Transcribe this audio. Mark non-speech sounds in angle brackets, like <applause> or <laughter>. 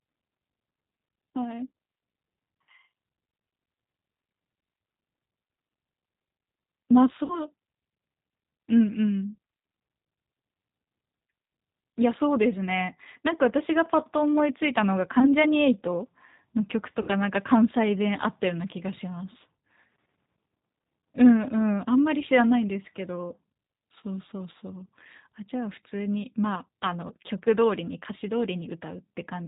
<laughs> はい。まあそう、うんうん。いや、そうですね。なんか私がパッと思いついたのが、関ジャニエイトの曲とかなんか関西弁あったような気がします。うんうん。あんまり知らないんですけど。そうそうそう。あ、じゃあ普通に、まあ、あの、曲通りに、歌詞通りに歌うって感